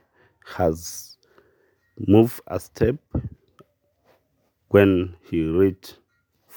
ilepwa enkae rorwata sidai pebaya esiana